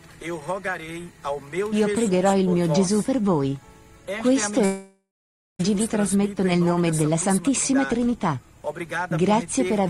Io pregherò il mio Gesù per voi. Questo è oggi vi trasmetto nel nome della Santissima Trinità. Grazie per